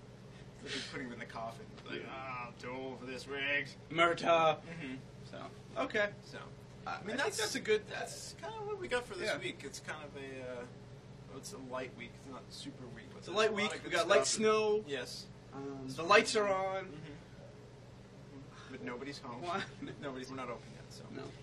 They're just putting him in the coffin. Like, ah, yeah. oh, old for this, Riggs. Murtaugh. Mm-hmm. So okay. So I, mean, I that's that's a good. That's kind of what we got for this yeah. week. It's kind of a. Uh, it's a light week. It's not super week. But it's a light week. we got stuff. light snow. Yes. Um, the lights are on. Mm -hmm. But nobody's home. nobody's We're not open yet. So. No.